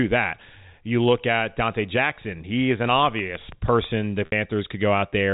that. You look at Donte Jackson, he is an obvious person the Panthers could go out there